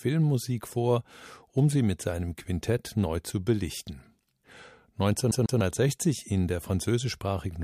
Filmmusik vor, um sie mit seinem Quintett neu zu belichten. 1960 in der französischsprachigen